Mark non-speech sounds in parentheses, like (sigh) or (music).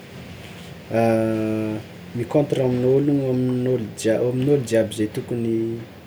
(hesitation) micontre amin'olo, amin'olo amin'olo jiaby tokony